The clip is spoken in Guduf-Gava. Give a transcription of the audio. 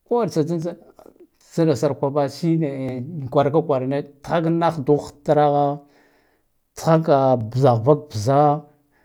zda sar koɓa shine kwarga kwarane thanah du traha tsha ka bzahubza